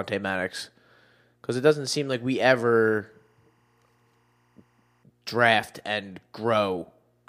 Avonte Maddox because it doesn't seem like we ever draft and grow